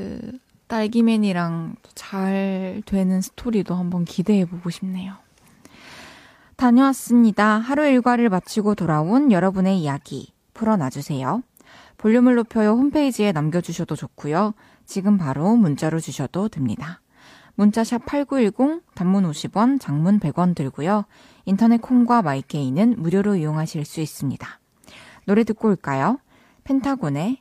그 딸기맨이랑 잘 되는 스토리도 한번 기대해 보고 싶네요. 다녀왔습니다. 하루 일과를 마치고 돌아온 여러분의 이야기 풀어놔주세요. 볼륨을 높여요 홈페이지에 남겨주셔도 좋고요. 지금 바로 문자로 주셔도 됩니다. 문자샵 8910 단문 50원, 장문 100원 들고요. 인터넷 콩과 마이케이는 무료로 이용하실 수 있습니다. 노래 듣고 올까요? 펜타곤의